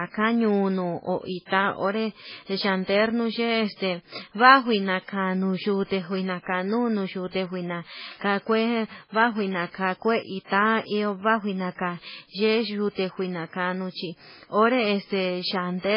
taka ñuñu tá onre ndayerno yee, este huajuina nanuchute njuina kanunu yute njuina ka'a kue vajuina kakue itá vajuina kaka yeyuni juina kanuchi onre este, yandernu